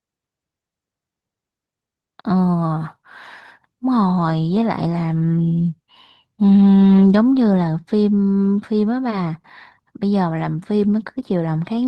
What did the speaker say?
ờ đúng rồi với lại là ừm, ừm, giống như là phim phim á bà bây giờ mà làm phim nó cứ chiều lòng khán